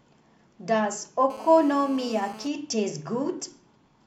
does Okonomiyaki taste good